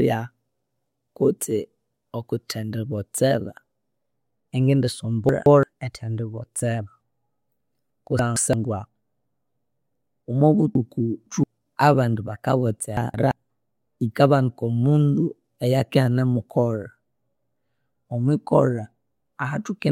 kutse okuthendi botsera ingindisombolha erithendibotsera kusangwa omwabuthuku abandi bakabotsera yikabanika omundu ayakia nanemukolha. Omwikolha ahathuki